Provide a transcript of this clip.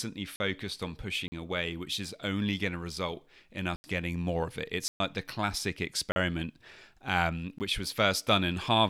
focused on pushing away, which is only going to result in us getting more of it. It's like the classic experiment, um, which was first done in Harvard,